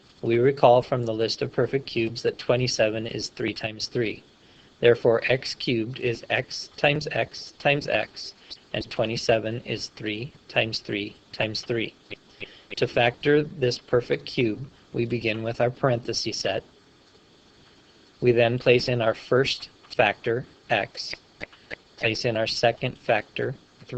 we recall from the list of perfect cubes that 27 is 3 times 3. Therefore, x cubed is x times x times x, and 27 is 3 times 3 times 3. To factor this perfect cube, we begin with our parenthesis set. We then place in our first factor, x, place in our second factor,